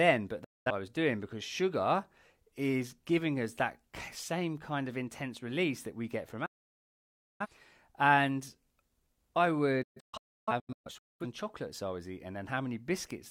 then, but I was doing because sugar is giving us that same kind of intense release that we get from And I would hide how much sweets and chocolates I was eating and how many biscuits